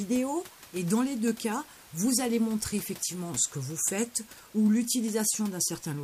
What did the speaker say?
vidéo, et dans les deux cas, vous allez montrer effectivement ce que vous faites, ou l'utilisation d'un certain